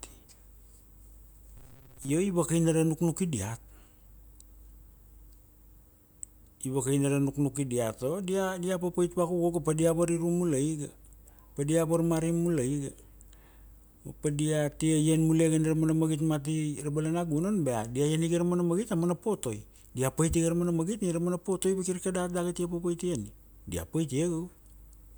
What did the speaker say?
Io i vakaina ra nuknuki diat, i vakaina ra nuknuki diat io dai dia papait vakuku`ka. Padia variru mulaiga. Padia varmari mulaiga. Ma pa diatia ian mulaika na ra mana magit mati ra balangunan bea dia ian ika ra mana magit a mana potoi. Dia pait ika ra mana magit ni na ra mana potoi vakir kadat dala tia pait ia ne, dia pait ia ka go..